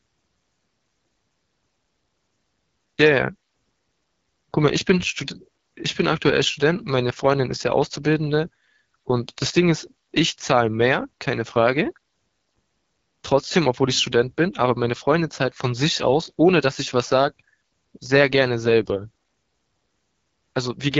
Ja, ja. Guck mal, ich bin Stud ich bin aktuell Student, meine Freundin ist ja Auszubildende und das Ding ist, ich zahle mehr, keine Frage. Trotzdem, obwohl ich Student bin, aber meine Freundin zahlt von sich aus, ohne dass ich was sage, sehr gerne selber. Also wir gehen